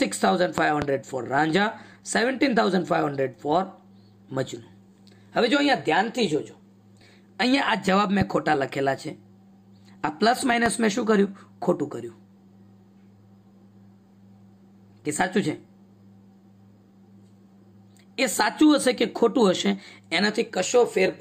26500 for Raja 17500 for મચુ હવે જો અહીંયા ધ્યાનથી જોજો અહીંયા આ જવાબ મેં ખોટા લખેલા છે આ પ્લસ માઇનસ મેં શું કર્યું ખોટું કર્યું કે સાચું છે એ સાચું હશે કે ખોટું હશે એનાથી કશો ફેર